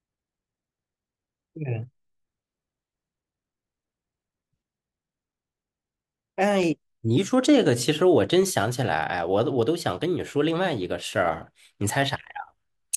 对，哎，你一说这个，其实我真想起来，哎，我都我都想跟你说另外一个事儿，你猜啥？